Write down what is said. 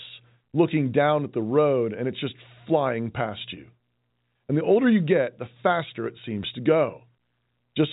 looking down at the road and it's just flying past you. And the older you get, the faster it seems to go. Just